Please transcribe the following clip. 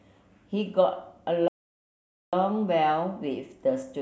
he got along well with the